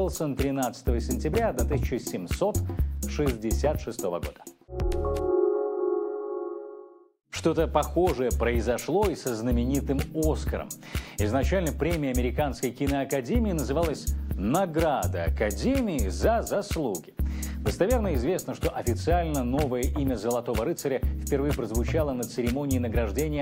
Уилсон 13 сентября 1766 года. Что-то похожее произошло и со знаменитым «Оскаром». Изначально премия Американской киноакадемии называлась «Награда Академии за заслуги». Достоверно известно, что официально новое имя Золотого рыцаря впервые прозвучало на церемонии награждения